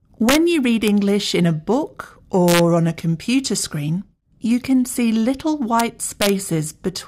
When you read English in a book or on a computer screen, you can see little white spaces between